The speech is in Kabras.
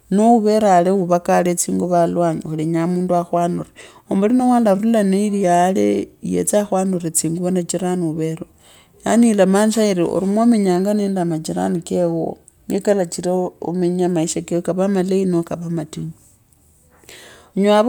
neo uvere yale niliyale yetse akhwanuare nsinguvo na jirani uvereo yaani ilamnoshiraa yari mwomenyanga nende madimnoni kewuwo niyo ilachira maisha kako kave amalei noo kave matunyu, unyala wa va